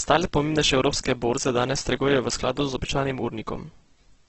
Preostale pomembnejše evropske borze danes trgujejo v skladu z običajnim urnikom.